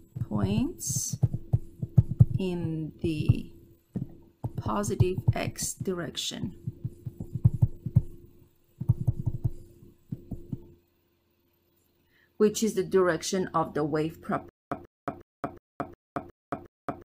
Points in the positive x direction. which is the direction of the wave propagation.